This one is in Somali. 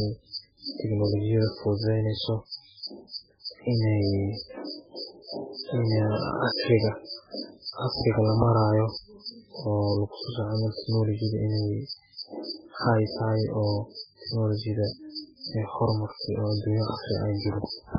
teknolojida fududeyneyso inay casriga lamaarayo oo lugu tusayo camal inay teknolojida qali tahay oo teknolojida ay hor martay oo adunya casri eh an jogno